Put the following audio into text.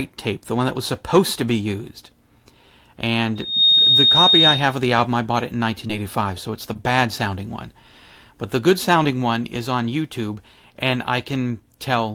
tape, the one that was supposed to be used. And the copy I have of the album, I bought it in 1985, so it's the bad sounding one. But the good sounding one is on YouTube, and I can tell